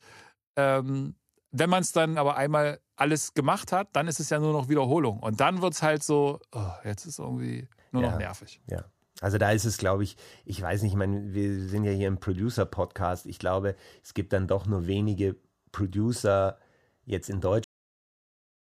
Ähm, wenn man es dann aber einmal alles gemacht hat, dann ist es ja nur noch Wiederholung. Und dann wird es halt so, oh, jetzt ist irgendwie nur noch nervig. Ja. Also da ist es, glaube ich, ich weiß nicht, ich meine, wir sind ja hier im Producer-Podcast. Ich glaube, es gibt dann doch nur wenige Producer jetzt in Deutschland,